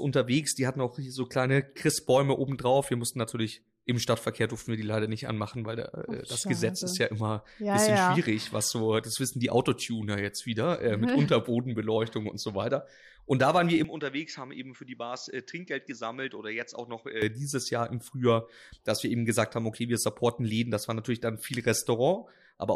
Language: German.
unterwegs. Die hatten auch so kleine Chris Christbäume obendrauf. Wir mussten natürlich im Stadtverkehr durften wir die leider nicht anmachen, weil der, oh, äh, das schade. Gesetz ist ja immer ein ja, bisschen ja. schwierig, was so, das wissen die Autotuner jetzt wieder, äh, mit Unterbodenbeleuchtung und so weiter. Und da waren wir eben unterwegs, haben eben für die Bars äh, Trinkgeld gesammelt oder jetzt auch noch äh, dieses Jahr im Frühjahr, dass wir eben gesagt haben, okay, wir supporten Läden. Das war natürlich dann viel Restaurant, aber